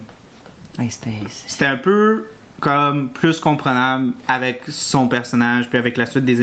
c'était un peu comme plus comprenable avec son personnage, puis avec la suite des